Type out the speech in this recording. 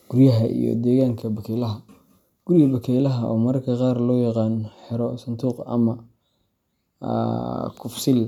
guryaha iyo deegaanka bakaylaha: Guriga bakaylaha, oo mararka qaar loo yaqaan xero, sanduuq, ama kufsil,